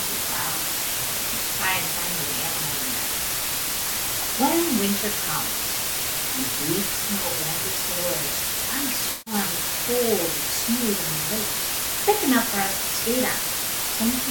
puffy clouds. You try and find an animal in there. When winter comes, and deep snow blankets the woods, and ice forms cold and smooth on the lakes, thick enough for us to skate on. Some